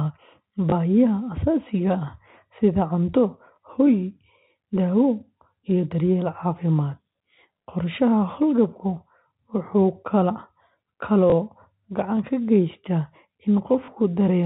baahiyaha aasaasiga ah sida cunto, hoy, daawo iyo daryeel caafimaad. Qorshaha hawlgabku wuxuu kaloo gacan ka geystaa in qofku dareemo